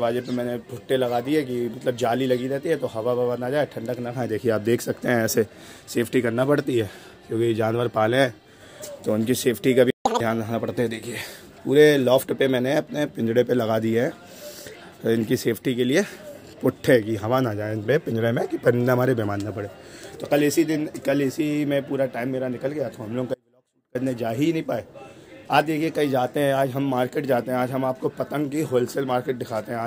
दरवाजे पे मैंने भुट्टे लगा दिए कि मतलब जाली लगी रहती है तो हवा ववा ना जाए ठंडक ना खाए देखिए आप देख सकते हैं ऐसे सेफ्टी करना पड़ती है क्योंकि जानवर पाले हैं तो उनकी सेफ्टी का भी हमें ध्यान रखना पड़ता है देखिए पूरे लॉफ्ट पे मैंने अपने पिंजड़े पर लगा दिए हैं तो इनकी सेफ्टी के लिए पुट्ठे की हवा ना जाए बे पिंजरे में कि परिंदा हमारे बेमान ना पड़े तो कल इसी दिन कल इसी में पूरा टाइम मेरा निकल गया तो हम लोग कहीं करने जा ही नहीं पाए आज देखिए कहीं जाते हैं आज हम मार्केट जाते हैं आज हम आपको पतंग की होलसेल मार्केट दिखाते हैं आज